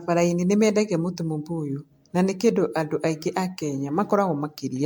barabara-inĩ nĩ mendagia mũtu mũbũyũ, na nĩ kĩndũ andũ aingĩ a Kenya makoragwo makĩrĩa